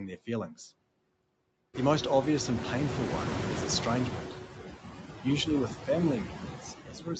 their feelings. The most obvious and painful one is estrangement, usually with family members as a result